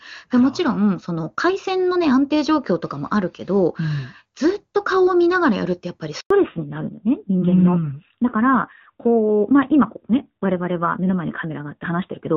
でもちろん、その回線のね、安定状況とかもあるけど、うん。ずっと顔を見ながらやるってやっぱりストレスになるんだよね、人間の。ん。だから、こう、まあ今ここ、ね、我々は目の前にカメラがあって話してるけど、